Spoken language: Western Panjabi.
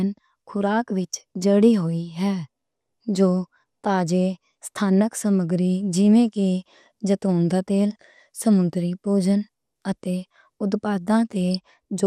نی کھوراک وچ جڑی ہوئی ہے۔ ایہہ تازے مقامی سامگری، جیویں کہ زیتون دا تیل، سمندری کھورا، تے اتپاداں تے